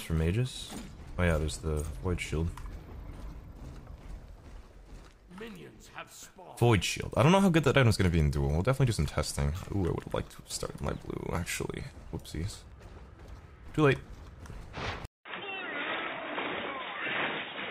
for mages? Oh yeah, there's the Void Shield. Void Shield. I don't know how good that item is going to be in duel. We'll definitely do some testing. Ooh, I would have liked to start my blue, actually. Whoopsies. Too late.